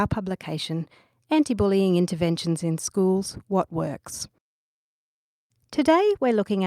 publication, Anti Bullying Interventions in Schools What Works. Today, we're looking